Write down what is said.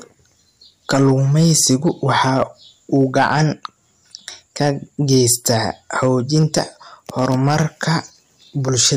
Kalluumaysigu waxa uu gacan ka geystaa xoojinta horumarka bulshada.